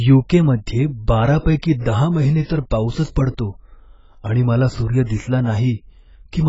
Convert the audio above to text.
यू.के.मध्ये बारा पैकी दहा महिने तर पाऊसच पडतो आणि मला सूर्य दिसला नाही की